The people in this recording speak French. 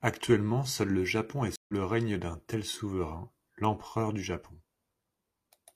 Actuellement, seul le Japon est le règne d'un tel souverain, l’empereur du Japon.